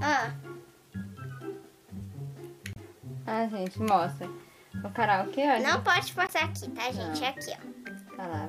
Ó. Ah, gente, mostra. O karaokê, ó. Não gente. pode passar aqui, tá, gente? É aqui, ó. Tá lá,